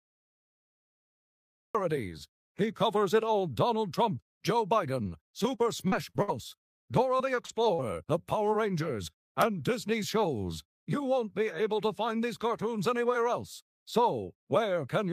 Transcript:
parodies. He covers it all Donald Trump, Joe Biden, Super Smash Bros., Dora the Explorer, the Power Rangers, and Disney shows. You won't be able to find these cartoons anywhere else. So, where can